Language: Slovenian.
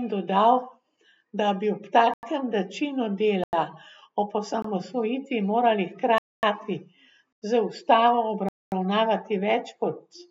dodal, da bi ob takem načinu dela ob osamosvojitvi morali hkrati z ustavo obravnavati več kot